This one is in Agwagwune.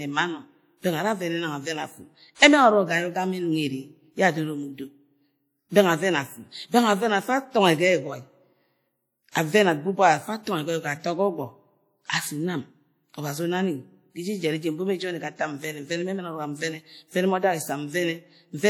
ẹnẹb ma mo beng ara avẹnẹ nang avẹnẹ afu ẹmẹn ọrọk ayo gang yẹ ga ama enung ere yẹ adoro ma udet beng avẹnẹ afy, beng avẹnẹ abu uba afa atọngọ ẹgoi egọi atọ ga ogbo asi nam obazi ga eje ejara eje mbọmọ eje ọnnẹ ga ntak nvẹnẹ nvẹnẹ ma odag isẹ am nvẹnẹ nvẹnẹ